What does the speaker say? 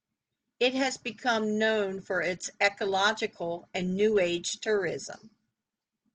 It has become known for its ecological and New Age tourism.